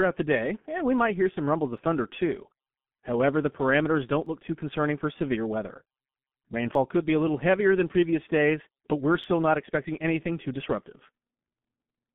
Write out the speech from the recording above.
throughout the day, and we might hear some rumbles of thunder too. However, the parameters don't look too concerning for severe weather. Rainfall could be a little heavier than previous days, but we're still not expecting anything too disruptive.